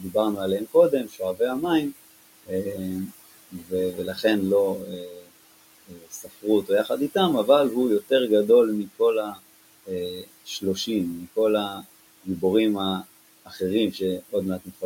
שדיברנו עליהם קודם, שואבי המים, אה, ו- ולכן לא אה, ספרו אותו יחד איתם, אבל הוא יותר גדול מכל השלושים, מכל הגיבורים האחרים שעוד מעט